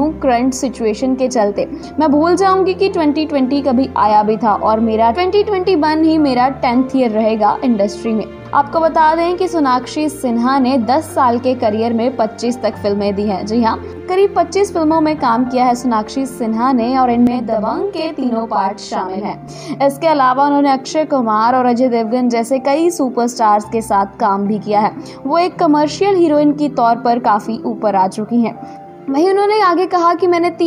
हूँ current situation के चलते मैं भूल जाऊंगी कि 2020 कभी आया भी था और मेरा 2021 ही मेरा टेंथ ईयर रहेगा इंडस्ट्री में आपको बता दें कि सोनाक्षी सिन्हा ने 10 साल के करियर में 25 तक फिल्में दी हैं जी हाँ करीब 25 फिल्मों में काम किया है सोनाक्षी सिन्हा ने और इनमें दबंग के तीनों पार्ट शामिल हैं इसके अलावा उन्होंने अक्षय कुमार और अजय देवगन जैसे कई सुपरस्टार्स के साथ काम भी किया है वो एक कमर्शियल हीरोइन की तौर पर काफ़ी ऊपर आ चुकी हैं वहीं उन्होंने आगे कहा कि मैंने